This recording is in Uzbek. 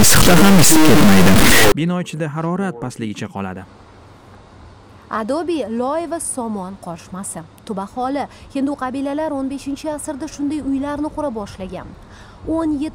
issiqda ham isib ketmaydi bino ichida harorat pastligicha qoladi adobe loy va somon qorishmasi tuba hindu qabilalar 15 asrda shunday uylarni qura boshlagan 17